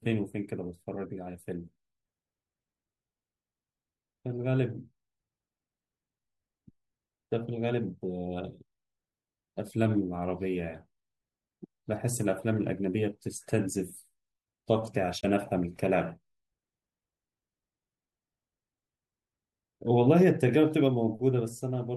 فين وفين كده بتفرج على فيلم في الغالب ده في الغالب آه، افلام عربية يعني بحس الافلام الاجنبية بتستنزف طاقتي عشان افهم الكلام والله هي الترجمة بتبقى موجودة بس انا